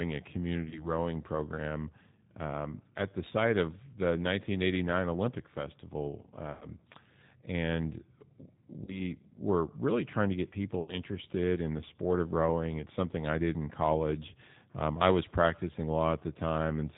a community rowing program um, at the site of the 1989 Olympic Festival. Um, and we were really trying to get people interested in the sport of rowing. It's something I did in college. Um, I was practicing law at the time, and